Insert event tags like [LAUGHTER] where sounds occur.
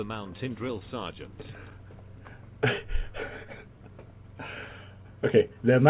mountain drill sergeant. [LAUGHS] okay, the amount